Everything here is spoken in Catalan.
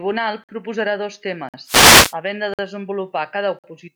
tribunal proposarà dos temes, havent de desenvolupar cada opositor